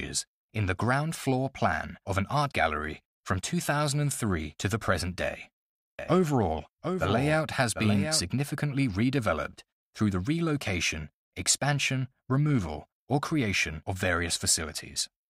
in the ground floor plan of an art gallery from 2003 to the present day. Overall, the layout has been significantly redeveloped through the relocation, expansion, removal, or creation of various facilities.